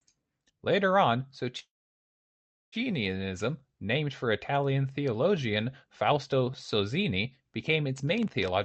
Later on, Socinianism, named for Italian theologian Fausto Sozzini, became its main theological